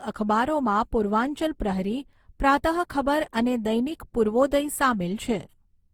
અખબારોમાં પૂર્વાંચલ પ્રહરી, પ્રાતઃ ખબર અને દૈનિક પૂર્વોદય સામેલ છે.